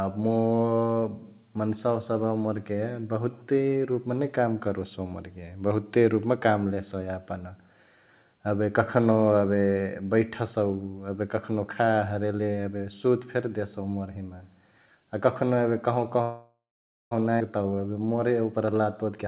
मुइ मन्सवा सभ मोरके बहुते रुपमा नै काम करोसउ मोरके ,बहुते रुपमा काम लेसउ यापन । एबे कखनो एबे बैठसउ, एबे कखनो खा हरयैले एबे सुत फेरी देसउ मोरहिमा । अ कखनो एबे कहवा कहवा नाही सकतौ, एबे मोरे ओपरा लातओतके